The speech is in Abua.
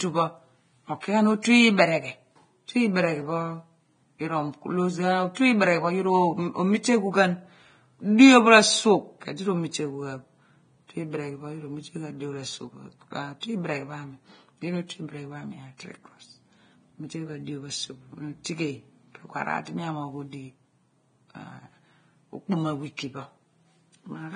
pho r' oki ghan otu ibereghi otu ibereghi pho yoor rꞌ close ghen, otu ibereghi pho yoor rꞌomi teeghu ghan dioph asuogh ku edi rꞌomiteeghu ghan bu. Otu ubereghi pho yoor rꞌomiteeghu ghan dooph asuogh otu ubereghi pho amir ajien poo oko mo three cross. Ku wuon ro okaaph bo doph asuogh rꞌotighee, ipe ku araam di mi amoogh odighi okpom awiki pho mima